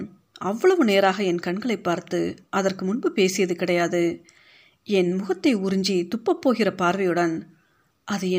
அவ்வளவு நேராக என் கண்களை பார்த்து அதற்கு முன்பு பேசியது கிடையாது என் முகத்தை உறிஞ்சி துப்பப்போகிற பார்வையுடன் அது